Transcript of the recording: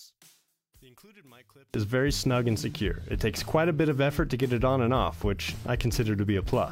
The included mic clip is very snug and secure. It takes quite a bit of effort to get it on and off, which I consider to be a plus.